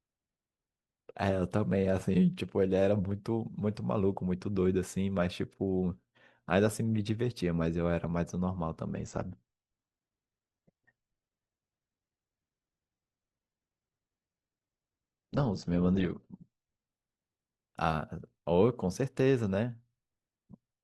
É, eu também, assim, tipo, ele era muito, muito maluco, muito doido, assim, mas, tipo, ainda assim me divertia, mas eu era mais o normal também, sabe? Não, os meus amigos, ah, oh, com certeza, né?